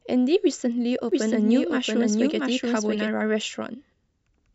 andy recently opened a new Mushroom Spaghetti Carbonara restaurant